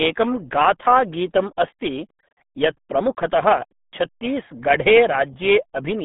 एकं गाथागीतम् अस्ति यत् प्रमुखतः छत्तीसगढ़ेराज्ये